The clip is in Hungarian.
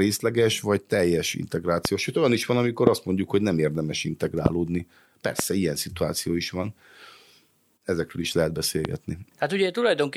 részleges vagy teljes integráció. Sőt, olyan is van, amikor azt mondjuk, hogy nem érdemes integrálódni. Persze, ilyen szituáció is van ezekről is lehet beszélgetni. Hát ugye tulajdonképpen